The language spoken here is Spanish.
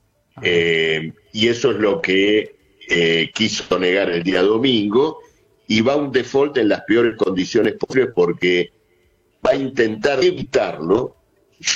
Eh, y eso es lo que eh, quiso negar el día domingo. Y va a un default en las peores condiciones posibles porque va a intentar evitarlo